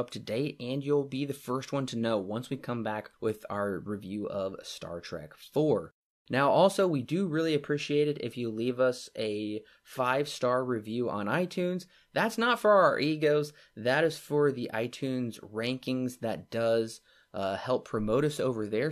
up to date, and you'll be the first one to know once we come back with our review of Star Trek 4. Now, also, we do really appreciate it if you leave us a five star review on iTunes. That's not for our egos, that is for the iTunes rankings that does uh, help promote us over there